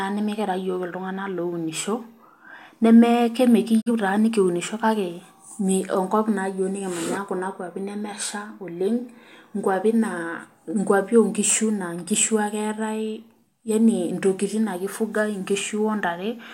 naa nimikiata yiok iltunganak loounisho ,kake mee emkikiyieu taa nikiunisho kake Kuna kwapi naa nemesha oleng ,nkwapi oonkishu naa nkishu ake eetae ,ntokiting ake eifugae nkishu intare